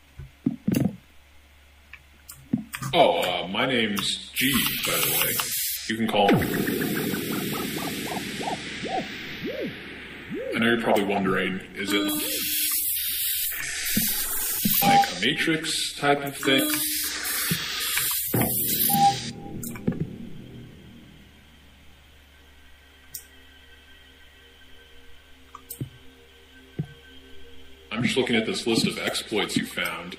Oh, uh, my name's G, by the way. You can call me. I know you're probably wondering, is it matrix type of thing. I'm just looking at this list of exploits you found